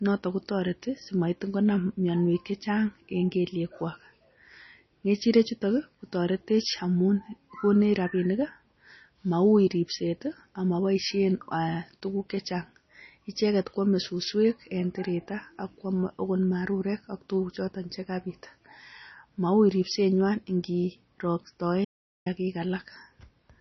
noto kotoreti simagitin konam mianwogik che chang en kelyekwak. Ng'echirechutok ii, kotoretech amun; konech rabinik ii, mauiy ribset ii, ak moboishen tuguk che chang, icheget ko ame suswek en tirita ak kwame agot marurek ak tuguchoto che kabit. Mauiy ribsenywan ingiroktoen kiyagik alak.